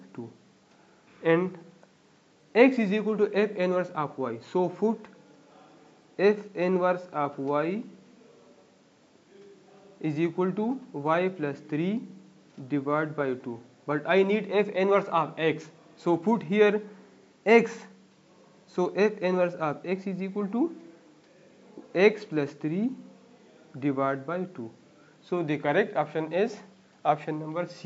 2 and x is equal to f inverse of y. So, foot f inverse of y is equal to y plus 3 divided by 2 but I need f inverse of x so put here x so f inverse of x is equal to x plus 3 divided by 2 so the correct option is option number C